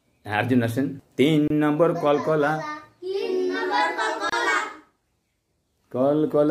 আর্জুন আসেন তিন নম্বর কলকলা তিন নম্বর কলকলা কলকলার